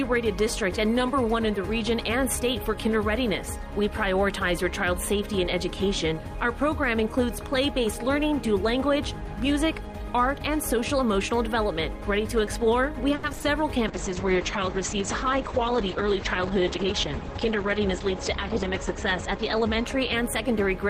rated district and number one in the region and state for kinder readiness. We prioritize your child's safety and education. Our program includes play based learning, dual language, music, art, and social emotional development. Ready to explore? We have several campuses where your child receives high quality early childhood education. Kinder readiness leads to academic success at the elementary and secondary